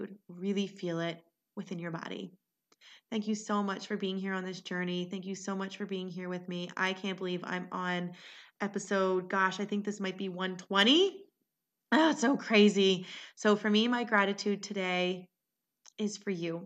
Really feel it within your body. Thank you so much for being here on this journey. Thank you so much for being here with me. I can't believe I'm on episode, gosh, I think this might be 120. Oh, it's so crazy. So for me, my gratitude today is for you.